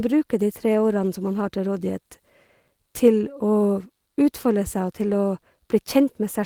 bruker de tre årene som man har til rådighet til å utfolde seg og til å bli kjent med seg